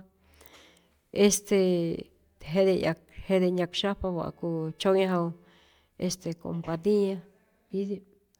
este jete 'yak jete nyaksyajpa wa'ku tzyonyaju este compania tityi,